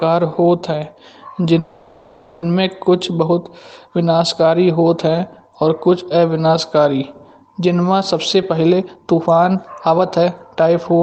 प्रकार होत हई जिमें कुछ बहुत विनाशकारी होत है। अउर कुछ अविनाशकारी जिमा सबसे पहिले तूफान आवत हई टाइफून,